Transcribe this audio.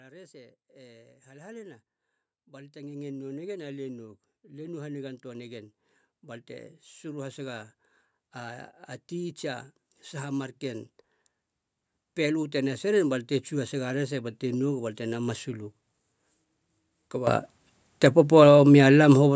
rese e halhalina balia te ngengem nou nagen, alie noug alie nou hanigan töa negen bal te siru hasega balia te siru hasega a ti tsi a saha marken pelu te naseren balia te tsu hasega rese balia te nou batena masulug. Kaba te popo hoboton toa mia lam